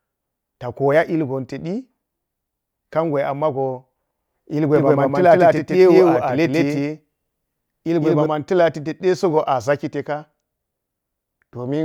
ta koya ilgon tedi ka̱n gwe amago ilgwe baman ta̱la tetɗa wu a ta̱le te. Ilgwe ba man ta̱la ti tet ɗe sogo a ʒaki teka domin